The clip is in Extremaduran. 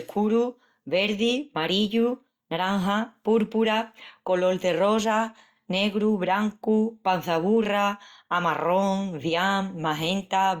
escuru, verdi, marillu, naranja, púrpura, colol-de-rosa, negru, brancu, pançaburra, amarrón, cian, magenta,